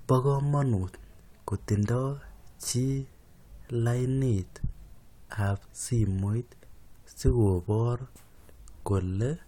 Bo kamanut kotindai chii lainit ab simoit sikobor kole